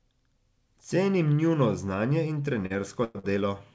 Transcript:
Cenim njuno znanje in trenersko delo.